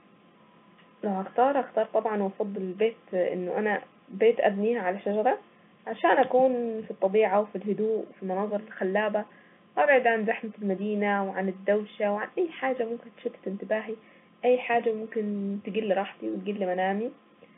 وهختار هختار طبعا وافضل البيت انه انا بيت ابنيه على شجرة، عشان اكون في الطبيعة وفي الهدوء وفي المناظر الخلابة. ابعد عن زحمة المدينة وعن الدوشة وعن اي حاجة ممكن تشتت انتباهي اي حاجة ممكن تقل راحتي وتقل منامي